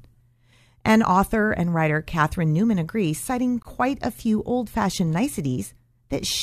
And author and writer Catherine Newman agrees, citing quite a few old fashioned niceties that